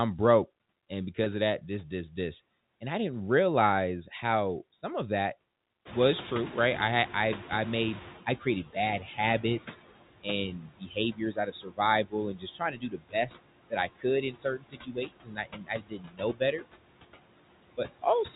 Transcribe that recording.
I'm broke, and because of that, this, this, this and I didn't realize how some of that was true, right? I I I made I created bad habits and behaviors out of survival and just trying to do the best that I could in certain situations and I and I just didn't know better. But